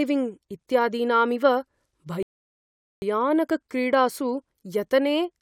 इत्यादीनामिव भयानकक्रीडासु यतने